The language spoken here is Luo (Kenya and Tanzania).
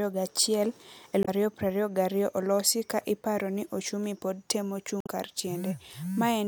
gachiel, eluf ario prario gario olosi ka iparo ni ochumi pod temo chung' kar tiende. Maendi